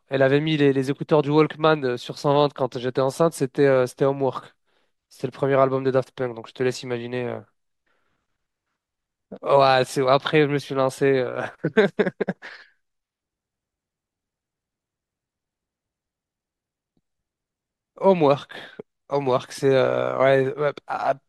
elle avait mis les, les écouteurs du Walkman euh, sur 120 quand j'étais enceinte, c'était euh, c'était Homework. C'était le premier album de Daft Punk, donc je te laisse imaginer. euh. Ouais, c'est après, je me suis lancé euh, Homework. Homework, c'est euh, ouais, ouais, ah, ah,